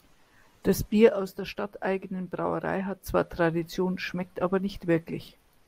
Das Bier aus der stadteigenen Brauerei hat zwar Tradition, schmeckt aber nicht wirklich.